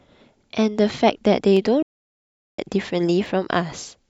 and the fact that they don't that differently from us